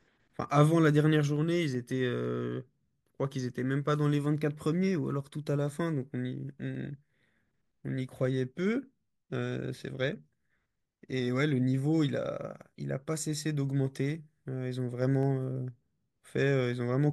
enfin, avant la dernière journée, ils étaient, euh, je crois qu'ils étaient même pas dans les 24 premiers ou alors tout à la fin. Donc on y, on, on y croyait peu, euh, c'est vrai. Et ouais, le niveau, il a, il a pas cessé d'augmenter. Euh, ils ont vraiment, euh, fait, euh, ils ont vraiment